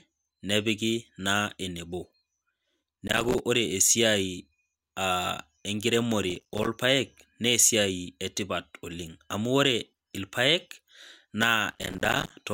nepiki naa enebo, neaku ore esiai enkiremore olpaek, naa esiai etipat oleng' amu ore ilpaek, naa endaa